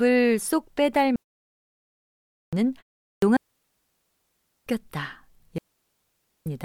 모습을 쏙 빼닮았다. 또는 그동안 바뀌었다. 합니다.